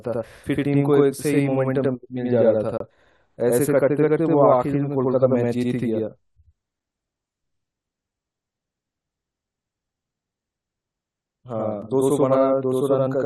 था फिर टीम को एक सही मोमेंटम मिल जा रहा था ऐसे करते करते वो आखिर में कोलकाता मैच जीत ही गया हाँ 200 बना 200 रन का